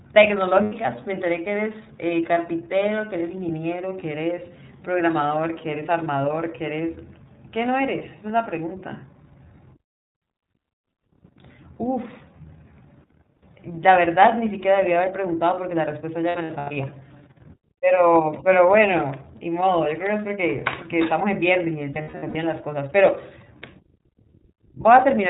tecnológicas. Me enteré que eres eh, carpintero, que eres ingeniero, que eres programador, que eres armador, que eres... ¿Qué no eres? Esa es la pregunta. Uf. La verdad, ni siquiera debía haber preguntado porque la respuesta ya me la sabía. Pero, pero bueno, y modo. Yo creo que es porque, porque estamos en viernes y el viernes se me olvidan las cosas. Pero voy a terminar